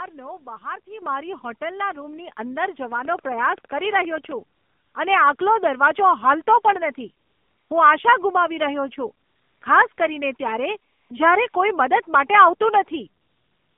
ક્યારનો બહારથી મારી હોટલના રૂમની અંદર જવાનો પ્રયાસ કરી રહ્યો છું અને આગલો દરવાજો હાલતો પણ નથી! હું આશા ગુમાવી રહ્યો છું, ખાસ કરીને ત્યારે, જ્યારે કોઈ મદદ માટે આવતું નથી.